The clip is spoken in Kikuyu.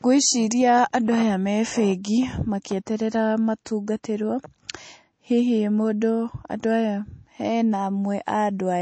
Ngwĩciria andũ aya me bengi, makĩeterera matungatĩrwo, hihi mũndũ hena amwe a andũ